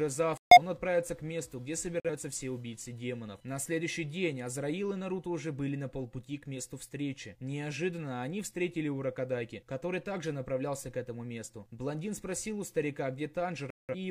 завтра он отправится к месту, где собираются все убийцы демонов. На следующий день Азраил и Наруто уже были на полпути к месту встречи. Неожиданно они встретили Уракадаки, который также направлялся к этому месту. Блондин спросил у старика, где та Танжера